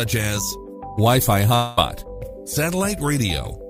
such as Wi-Fi hotspot, satellite radio,